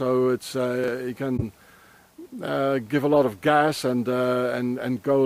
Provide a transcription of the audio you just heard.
so it's uh, he can give a lot of gas and and and go